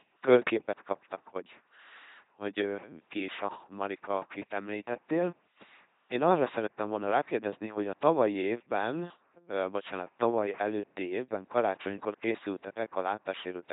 körképet kaptak, hogy, hogy ki is a Marika, akit említettél. Én arra szerettem volna rákérdezni, hogy a tavalyi évben, bocsánat, tavaly előtti évben karácsonykor készültetek a látásérültek